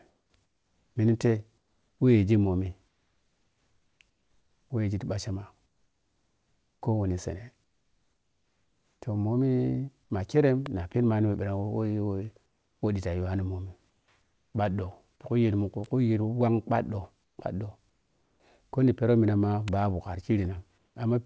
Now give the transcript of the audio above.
minentel wei yiii mbomi. Wei yiji ti bachama ko wani sen toh mbomi makerem na peni mani wem ɓirang woh-woh di tel yuwanim mbomim kpaddou tu khu yel mun khu yel wang paddou, piddou ko ni perou mina ma babu kari kiri nam amma